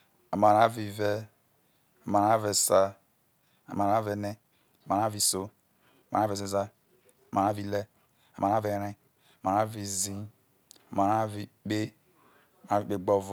amara avo ive amara avo esa a maka allo enei amara avo iso amara avo ezeza amara avo ihre amara avo eree amara qvoizii amara avo ikpe amara avo ikpe amara avo ikpegbovo